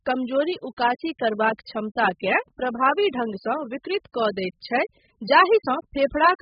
कमजोरी उकासी करबाक क्षमताकेँ प्रभावी ढंगसँ विकृत कऽ दैत छै जाहिसँ फेफड़ाक